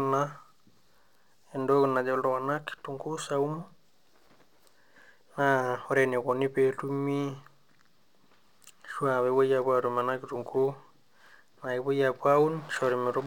kuna entoki najo iltunganak kitunguu saumu. Naa ore eneikoni peetumi ashu aa peepoi atum ena kitunguu naa kepoi apuo aaun ometubulu